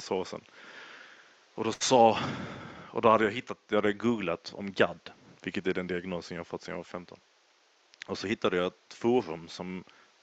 massa år sedan. Och då sa, och då hade jag hittat, jag hade googlat om GAD, vilket är den diagnosen jag har fått sedan jag var 15. Och så hittade jag ett forum som